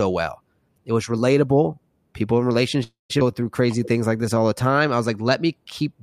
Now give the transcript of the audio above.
well? It was relatable. People in relationships go through crazy things like this all the time. I was like, let me keep